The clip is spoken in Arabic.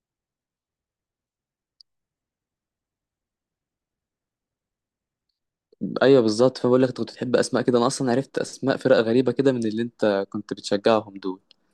ايوه بالظبط فبقول لك انت كنت بتحب اسماء كده انا اصلا عرفت اسماء فرق غريبه كده من اللي انت كنت بتشجعهم دول